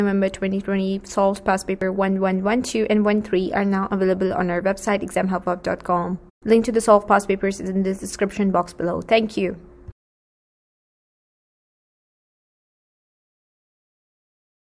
November 2020. Solved past paper 1112 and 13 are now available on our website, examhelpweb.com. Link to the solved past papers is in the description box below. Thank you.